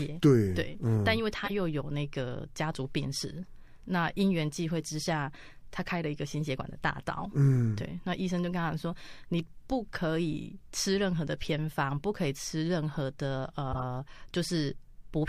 业。对对，但因为他又有那个家族病史，那因缘际会之下，他开了一个心血管的大刀。嗯，对。那医生就跟他说：“你不可以吃任何的偏方，不可以吃任何的呃，就是补